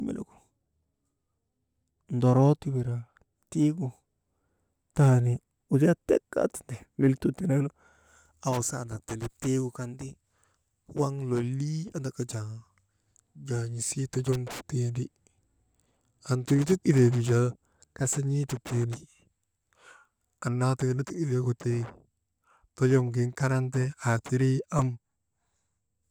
melegu ndoroo ti wiraa tiigu, taani, wujaa tek kaa tindi, dolo awsandak tindi, tiigu kan ti, waŋ lolii andaka jaa jaan̰isii tojomgutendri, anti lik ileegu jaa kasin̰ii ti tendri, anna tika ti lutok ileegu tii tojom gin karan ti aa tirii, am